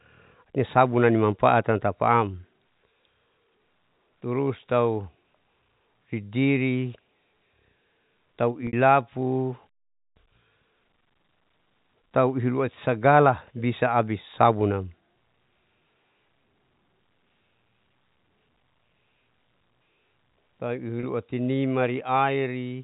sabunam nimanfaat tapaam turus tahu hidiri tahu ilapu tauihulua sagala bisa abis sabunam tauihuluati rima niaairi